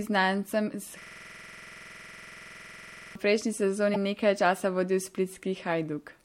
znancem s v prejšnji sezoni nekaj časa vodil splitski Hajduk.